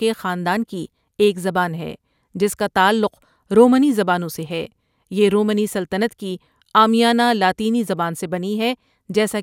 کے خاندان کی ایک زبان ہے جس کا تعلق رومنی زبانوں سے ہے یہ رومنی سلطنت کی عامیانہ لاطینی زبان سے بنی ہے جیسا